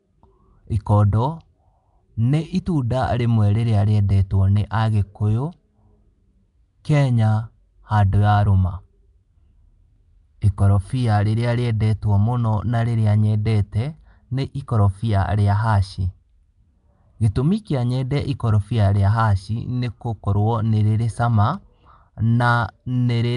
ikondo, nĩ itunda rĩmwe rĩrĩa rĩendetwo nĩ agĩkuyũ, Kenya handũ yarũma. Ikorobia rĩrĩa rĩendetwo mũno, na rĩrĩa nyendete, nĩ ikorobia rĩa haci, gĩtũmi kĩa nyende ikorobia rĩa haci, nĩgũkorwo nĩ rĩrĩ cama, na nĩ